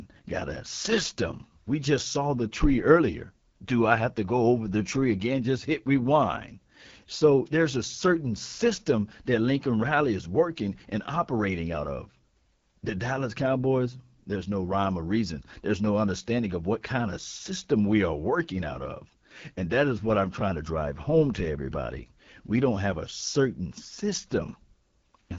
got a system. We just saw the tree earlier. Do I have to go over the tree again? Just hit rewind. So there's a certain system that Lincoln Riley is working and operating out of. The Dallas Cowboys, there's no rhyme or reason. There's no understanding of what kind of system we are working out of. And that is what I'm trying to drive home to everybody. We don't have a certain system. And